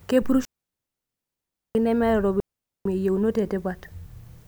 Kepurisho nemeeta ropiyani naatumie yieunot etipat